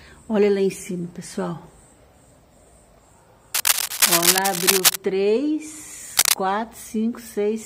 Olha lá em cima, pessoal. Ó, lá abriu 3, 4, 5, 6,